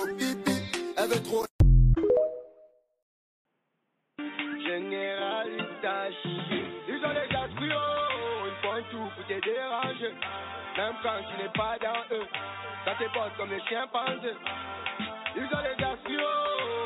le pipi Elle veut trop Général Ils ont des esprits oh, Ils font tout pour te déranger Même quand tu n'es pas dans eux Ça te porte comme les chimpanzés Ils ont des esprits oh,